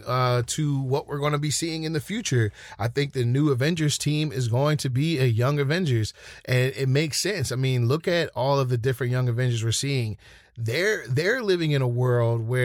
uh, to what we're going to be seeing in the future. I think the new Avengers team is going to be a young Avengers, and it makes sense. I mean, look at all of the different young Avengers we're seeing. They're they're living in a world